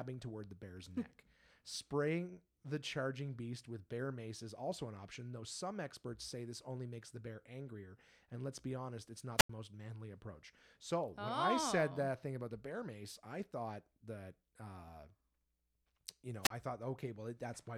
toward the bear's neck. Spraying the charging beast with bear mace is also an option, though some experts say this only makes the bear angrier. And let's be honest, it's not most manly approach. So when oh. I said oh. that thing about the bear mace, I thought that. Uh, you know, I thought, okay, well, that's why